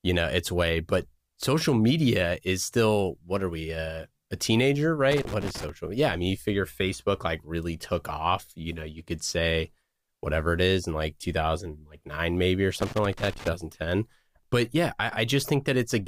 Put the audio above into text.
you know its way but social media is still what are we uh, a teenager right what is social yeah i mean you figure facebook like really took off you know you could say whatever it is in like 2009 maybe or something like that 2010 but yeah I, I just think that it's a